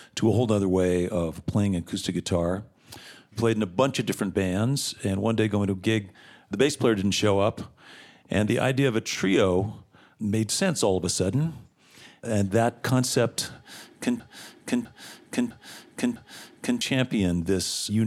to a whole other way of playing acoustic guitar played in a bunch of different bands, and one day going to a gig, the bass player didn't show up, and the idea of a trio made sense all of a sudden, and that concept continued championed this